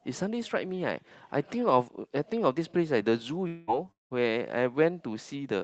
it suddenly strike me right I think of I think of this place right the zoo know where I went to see